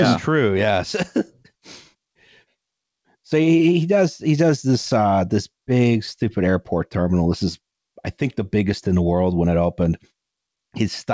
yeah. is true. Yes. So he, he does he does this uh, this big stupid airport terminal. This is I think the biggest in the world when it opened. His